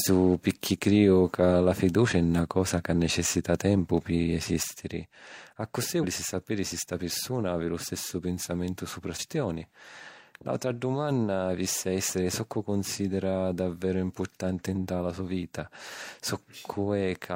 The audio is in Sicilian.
Chistu picchì crìu ca la fiducia è na cosa ca necessita tempu pi esìstiri. Accussì vulissi sapiri si sta pirsuna havi lu stissu pinsamentu supra quistioni. L’àutra dumanna avissi a èssiri soccu cunsìdira davveru mpurtanti nta la so vita, soccu è